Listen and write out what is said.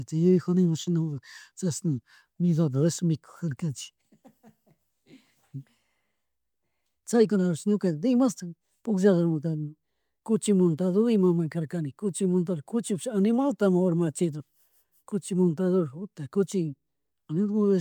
chay yuyajuna imashi na chasna mingata rush mikujunakanchik chaykunawanshpi kuna desmastik pullanamunta cuchimunta karkani cunchi montador, chuchipish animalta hurmachidor chuchi muntador juta chuchi,